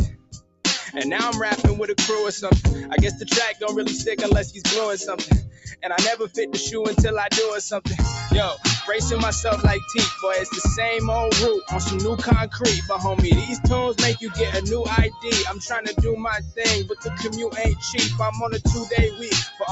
And now I'm rapping with a crew or something. I guess the track don't really stick unless he's gluing something. And I never fit the shoe until I do or something. Yo, bracing myself like teeth, boy. It's the same old route on some new concrete. But homie, these tunes make you get a new ID. I'm trying to do my thing, but the commute ain't cheap. I'm on a two day week for all this